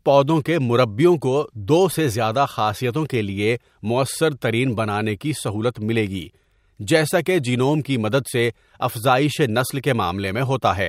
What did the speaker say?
پودوں کے مُربّیوں کو دو سے زیادہ خاصیتوں کے لیے مؤثر ترین بنانے کی سہولت ملے گی جیسا کہ جینوم کی مدد سے افزائشِ نسل کے معاملے میں ہوتا ہے۔